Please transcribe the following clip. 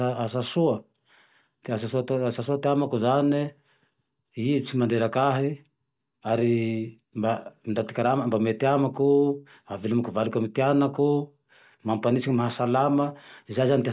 asa soa, asa soa ty amako zane, i tsy mandreraky ahe ary mba nda ty karamane mety amako, ahavelomako valiko amy ty anako, mampanitsaky, mahasalama. Zay zane ty